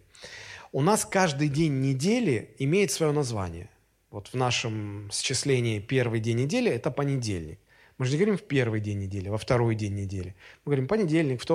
У нас каждый день недели имеет свое название. Вот в нашем счислении первый день недели – это понедельник. Мы же не говорим в первый день недели, во второй день недели. Мы говорим понедельник,